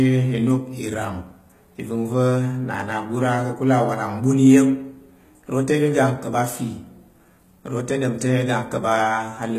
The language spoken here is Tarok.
inok iram i vəng va̱ na na ɓur á. Ka̱kul awalang mɓun iya̱m nro te mi ga nka̱p afi nro te mi ga nka̱p